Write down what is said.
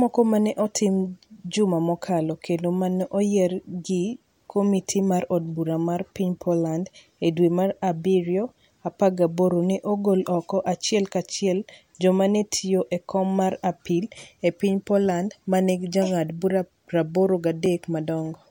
moko ma ne otim juma mokalo kendo ma ne oyier gi komiti mar od bura mar piny Poland e dwe mar abirio 18, ne ogolo oko achiel kachiel joma ne tiyo e kom mar apil e piny Poland, ma nigi jong'ad bura 83 madongo.